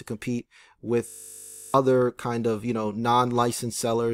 compete with other kind of you know non-licensed sellers,